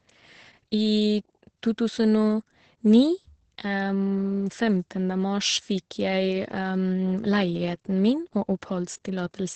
I to tusen og ni, femtende mars, fikk jeg leiligheten min og oppholdstillatelse.